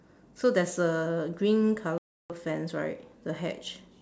so there's a green colour fence right the hedge